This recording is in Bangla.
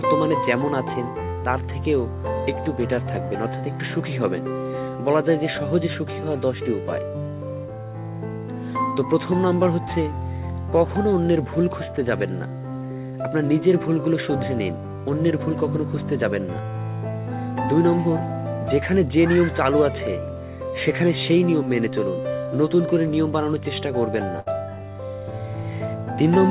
বর্তমানে যেমন আছেন তার থেকেও একটু বেটার থাকবেন অর্থাৎ একটু সুখী হবেন বলা যায় যে সহজে সুখী হওয়ার দশটি উপায় তো প্রথম নাম্বার হচ্ছে কখনো অন্যের ভুল খুঁজতে যাবেন না আপনার নিজের ভুলগুলো শুধরে নিন অন্যের ভুল কখনো খুঁজতে যাবেন না দুই নম্বর যেখানে যে নিয়ম চালু আছে সেখানে সেই নিয়ম মেনে চলুন নতুন করে নিয়ম বানানোর চেষ্টা করবেন না তিন